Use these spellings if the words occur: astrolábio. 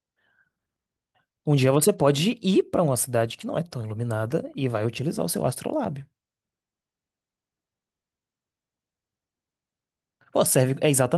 um dia você pode ir pra uma cidade que não é tão iluminada e vai utilizar o seu astrolábio. Pô, serve, é exatamente,